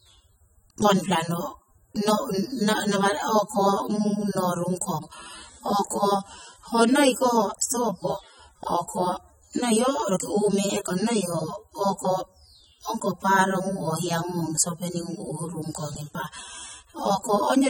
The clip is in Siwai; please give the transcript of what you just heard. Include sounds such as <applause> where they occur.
wanpla no o'ko ngnung norungkong o'ko ho noi <unintelligible> o'ko ho sopo noi ho roki uumee'kong, noi ho ongkoh paaro ngung oo ong hiya sospeni uuhurung kong. Impa ongyori